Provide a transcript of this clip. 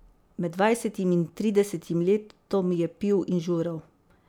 Med dvajsetim in tridesetim letom je pil in žural.